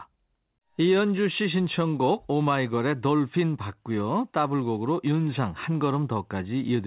이현주 씨 신청곡 오마이걸의 돌핀 받고요. 따블곡으로 윤상 한 걸음 더까지